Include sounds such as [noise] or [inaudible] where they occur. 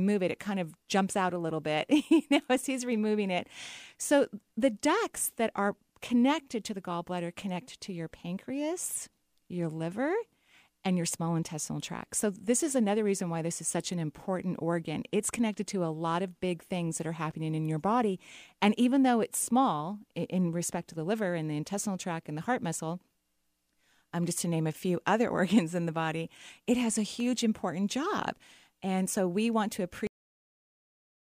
remove it, it kind of jumps out a little bit, [laughs] you know, as he's removing it. So the ducts that are connected to the gallbladder connect to your pancreas, your liver, and your small intestinal tract. So, this is another reason why this is such an important organ. It's connected to a lot of big things that are happening in your body. And even though it's small in respect to the liver and the intestinal tract and the heart muscle, um, just to name a few other [laughs] organs in the body, it has a huge important job. And so we want to appreciate